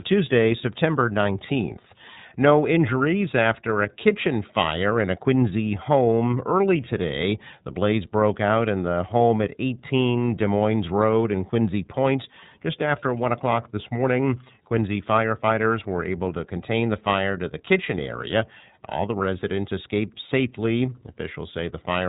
Tuesday, September 19th. No injuries after a kitchen fire in a Quincy home early today. The blaze broke out in the home at 18 Des Moines Road in Quincy Point just after 1 o'clock this morning. Quincy firefighters were able to contain the fire to the kitchen area. All the residents escaped safely. Officials say the fire